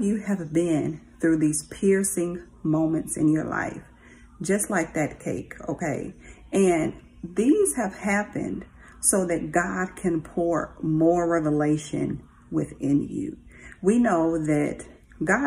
you have been through these piercing moments in your life, just like that cake, okay? And these have happened so that God can pour more revelation within you. We know that God